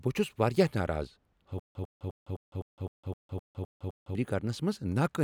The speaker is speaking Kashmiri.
بہٕ چھس واریاہ ناراض کٲری کرنس منٛز ناکٲمی